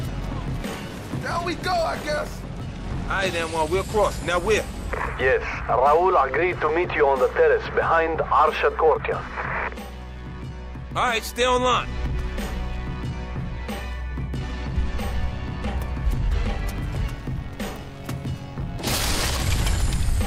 Down we go, I guess. Hi, then Well, we are across. Now where? Yes, Raul agreed to meet you on the terrace behind Arshad Korkia. All right, stay online.